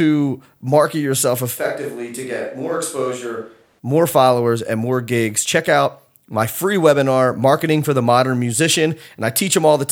to market yourself effectively to get more exposure, more followers, and more gigs, check out my free webinar, Marketing for the Modern Musician. And I teach them all the